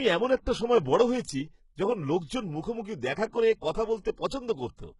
এমন একটা সময়ে বড় হয়েছি, যখন লোকজন মুখোমুখি দেখা করে, কথা বলতে পছন্দ করত।